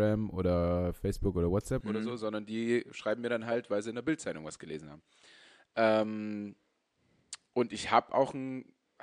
oder Facebook oder WhatsApp mhm. oder so, sondern die schreiben mir dann halt, weil sie in der Bildzeitung was gelesen haben. Ähm, und ich habe auch ein